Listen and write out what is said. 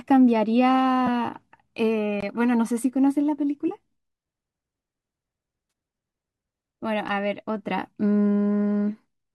cambiaría, eh, bueno, no sé si conoces la película. Bueno, a ver, otra. Mm,